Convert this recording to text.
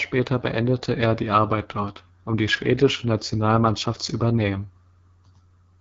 später beendete er die Arbeit dort, um die schwedische Nationalmannschaft zu übernehmen.